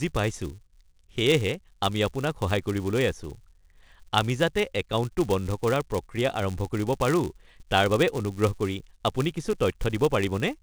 পাইছোঁ। সেয়েহে আমি আপোনাক সহায় কৰিবলৈ আছোঁ। আমি যাতে একাউণ্টটো বন্ধ কৰাৰ প্ৰক্ৰিয়া আৰম্ভ কৰিব পাৰো তাৰ বাবে অনুগ্ৰহ কৰি আপুনি কিছু তথ্য দিব পাৰিবনে?